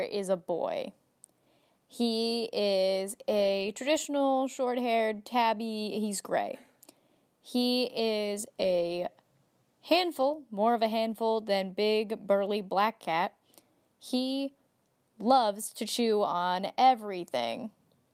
is a boy. He is a traditional short haired tabby, he's gray. He is a handful, more of a handful than big, burly black cat. He loves to chew on everything.